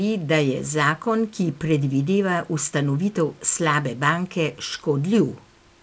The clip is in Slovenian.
da je zakon, ki predvideva ustanovitev slabe banke, škodljiv.